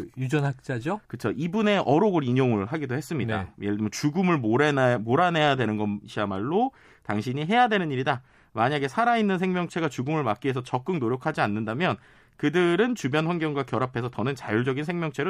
유전학자죠. 그렇죠. 이분의 어록을 인용을 하기도 했습니다. 네. 예를 들면 죽음을 몰아내, 몰아내야 되는 것이야말로 당신이 해야 되는 일이다. 만약에 살아있는 생명체가 죽음을 막기 위해서 적극 노력하지 않는다면 그들은 주변 환경과 결합해서 더는 자율적인 생명체로